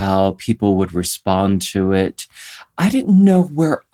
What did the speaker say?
how people would respond to it. I didn't know where